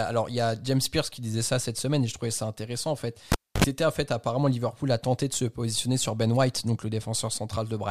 a, alors, il y a James Pierce qui disait ça cette semaine et je trouvais ça intéressant en fait. été, en fait, apparemment, Liverpool a tenté de se positionner sur Ben White, donc le défenseur central de